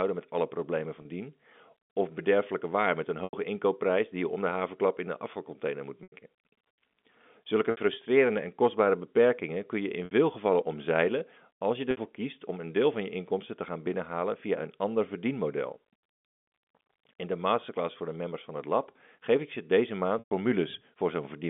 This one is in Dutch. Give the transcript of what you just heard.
houden met alle problemen van dien, of bederfelijke waar met een hoge inkoopprijs die je om de havenklap in een afvalcontainer moet mikken. Zulke frustrerende en kostbare beperkingen kun je in veel gevallen omzeilen als je ervoor kiest om een deel van je inkomsten te gaan binnenhalen via een ander verdienmodel. In de masterclass voor de members van het lab geef ik ze deze maand formules voor zo'n